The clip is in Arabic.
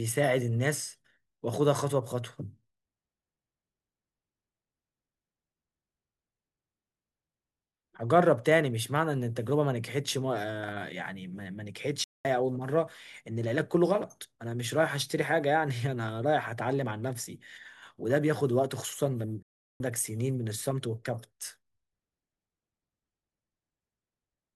بيساعد الناس واخدها خطوة بخطوة اجرب تاني مش معنى ان التجربه ما نجحتش ما آه، يعني ما ما نجحتش معايا اول مره ان العلاج كله غلط انا مش رايح اشتري حاجه يعني انا رايح اتعلم عن نفسي وده بياخد وقت خصوصا لم- عندك سنين من الصمت والكبت